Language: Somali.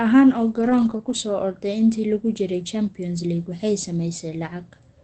ahaan oo garoonka ku soo orday intii lagu jiray Champions League waxay samaysay lacag.